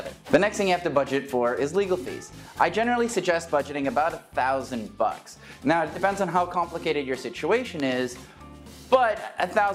The next thing you have to budget for is legal fees. I generally suggest budgeting about a thousand bucks. Now it depends on how complicated your situation is, but a